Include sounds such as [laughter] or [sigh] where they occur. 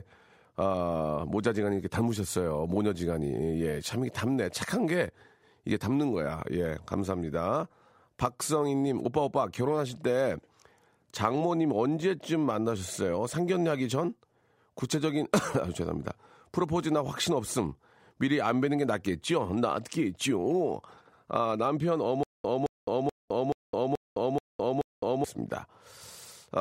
아, 모자지간이 이렇게 닮으셨어요. 모녀지간이. 예, 참 이게 닮네. 착한 게 이게 닮는 거야. 예, 감사합니다. 박성희님, 오빠, 오빠, 결혼하실 때 장모님 언제쯤 만나셨어요? 상견례하기 전? 구체적인, [coughs] 아, 죄송합니다. 프로포즈나 확신 없음. 미리 안 뵈는 게 낫겠죠? 낫겠죠? 아, 남편 어머님 보내주셨습니다.